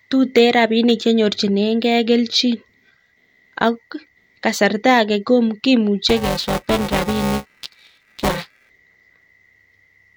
Tuten rabinik chenyorchinengei kelchin ak kasarta age ko kimuche keswapen rabinikwak